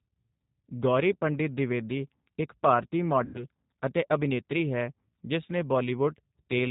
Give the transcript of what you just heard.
ਗੌਰੀ ਪੰਡਿਤ ਦਿਵੇਦੀ, ਇੱਕ ਭਾਰਤੀ ਮਾਡਲ ਅਤੇ ਅਭਿਨੇਤਰੀ ਹੈ ਜਿਸ ਨੇ ਬਾਲੀਵੁੱਡ,